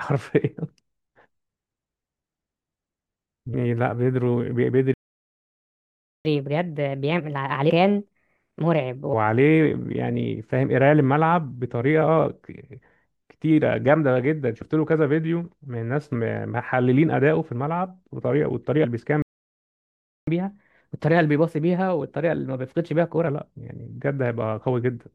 حرفيا يا ابني لا بيدرو بي- بدري بجد بيعمل ع- عليه سكان مرعب وعليه يعني فاهم قرايه للملعب بطريقه ك- كتيره جامده جدا شفت له كذا فيديو من ناس م- محللين اداؤه في الملعب وطريقه والطريقه بيسكان بيها والطريقه اللي بيباصي بيها والطريقه اللي ما بيفقدش بيها الكوره لا يعني بجد هيبقى قوي جدا